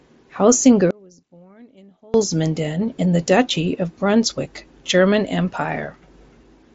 Heusinger was born in Holzminden, in the Duchy of Brunswick, German Empire.